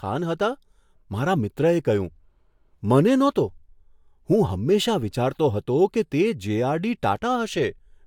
ખાન હતા? મારા મિત્રએ કહ્યું. " મને નહોતો. હું હંમેશા વિચારતો હતો કે તે જે.આર.ડી. ટાટા હશે. "